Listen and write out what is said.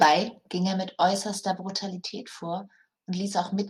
Hierbei ging er mit äußerster Brutalität vor und ließ auch